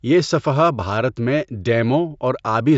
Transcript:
یہ صفحہ بھارت میں ڈیموں اور آبی